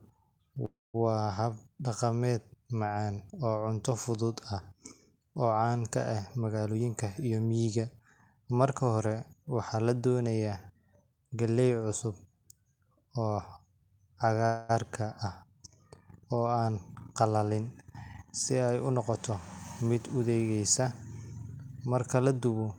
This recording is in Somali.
waa hab dhaqameed macaan oo cunto fudud ah oo caan ka ah magaalooyinka iyo miyiga. Marka hore, waxaa la dooranayaa galley cusub oo cagaarka ah, oo aan qalalin, si ay u noqoto mid udugeysa marka la dubayo.